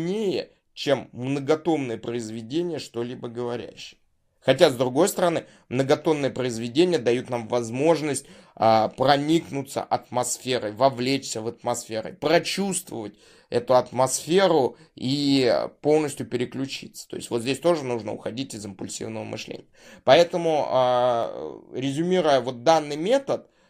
ценнее, чем многотомное произведение что-либо говорящее. Хотя, с другой стороны, многотонные произведения дают нам возможность а, проникнуться атмосферой, вовлечься в атмосферу, прочувствовать эту атмосферу и полностью переключиться. То есть вот здесь тоже нужно уходить из импульсивного мышления. Поэтому, а, резюмируя вот данный метод,